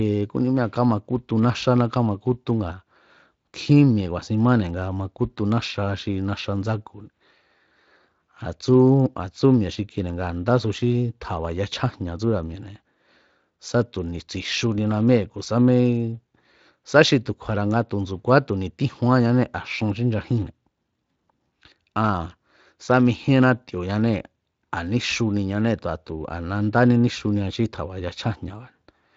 kúnímíra̱ kámakútu náxáná kámakútú ngaa̱ nkjín mi̱e̱ ku̱a̱sin máne̱ nga makútu náxa xí naxa ndsáku̱ne̱ a̱ tsú a̱ tsú mi̱e̱ xi kine̱ ngaa̱ ndásu xí tja̱ba̱ ya chjájña̱ tsúra̱ mi̱e̱ne̱ sa tu̱ tsi̱xunina míee̱ ku̱ sámé sá xi tu̱ kju̱a̱ra̱ nga tu̱ ndsu̱kuaa tu̱ ni̱tíjuanne a̱ xan xínchajínne̱ aa̱n sá mijíénna ti̱o̱ñanée̱ a̱ níxuniñanée̱ tu̱a a̱ nandání níxunia xí tja̱ba̱ ya chjájña̱ba̱ne̱